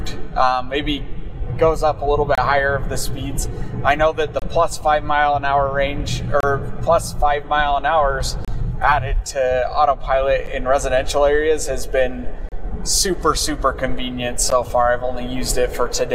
Um, maybe goes up a little bit higher of the speeds. I know that the plus five mile an hour range or plus five mile an hours added to autopilot in residential areas has been super super convenient so far i've only used it for today